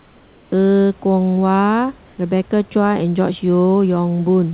Er Kwong Wah Rebecca Chua and George Yeo Yong Boon